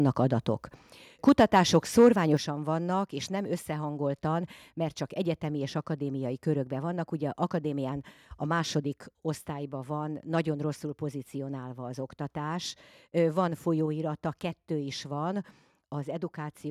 vannak adatok. Kutatások szorványosan vannak, és nem összehangoltan, mert csak egyetemi és akadémiai körökben vannak. Ugye akadémián a második osztályban van, nagyon rosszul pozícionálva az oktatás. Van folyóirata, kettő is van, az edukáció